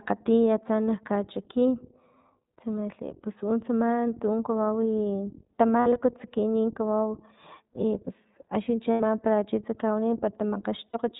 Talakgati atsa nak kachikin tsamalhi pus u tsama tun kawawi tamalakatsuki kawau axni chiama tsa chitskawani natamakgastok